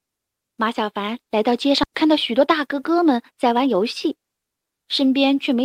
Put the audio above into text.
马小凡来到街上看到许多大哥哥们在玩游戏，身边却没